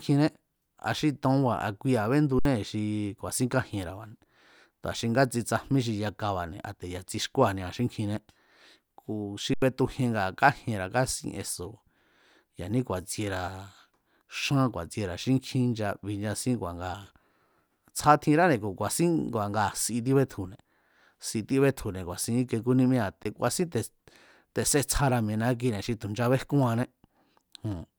xínkjinné a̱ xi to̱onba̱ a béndunee̱ xi ku̱a̱sín kájienra̱ba̱ne̱ tu̱a xi ngátsi tsajmí xi yakabáne̱ te̱ ya̱ tsixkúáa̱nira̱ xínkjiné, ku̱ xi betujien ngaa̱ kájienra̱ kásín eso̱ ya̱ní ku̱a̱tsiera̱ xán ku̱a̱tsiera̱ xínkjín nchabi nchasín ngua̱ nga tsja tjinrane̱ ku̱ ku̱a̱sín ngua̱ ngaa̱ si tíbetjune̱, si tíbétjune̱ ku̱a̱sin íke kúnímíra̱ te̱ ku̱a̱sín te̱ setsjara̱ mi̱e̱ ni̱a kine̱ xi tu̱ nchabejkúanné jon,